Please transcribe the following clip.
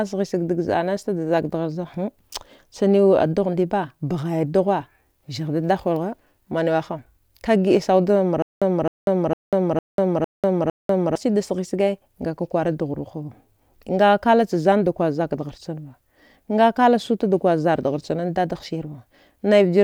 sghisag da zəanan stada zakdgharza han chaniw a dughndiba baghaya dughwa wizaghde dahuwilghuwa manweha kagiəa sauda mrammara ghnaghchida sghjisagai ngaka kwara dughru hava nga kalachzanda karzakdghar stava nga kalachsukata da kwazardghar chanan dadaghsirva nai vjir